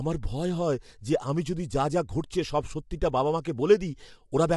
আমার ভয় হয় যে আমি যদি যা যা ঘটছে সব সত্যিটা বাবা মাকে বলে দিই, ওরা